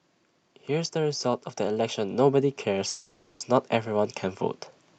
here's the result of the election nobody cares not everybody can vote